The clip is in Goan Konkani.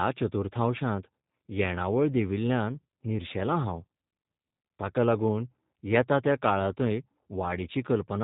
चतुर्थांशांत येणावळ देंविल्ल्यान निरशेंलां हांव, ताका लागून येता त्या काळांतय वाडीची कल्पना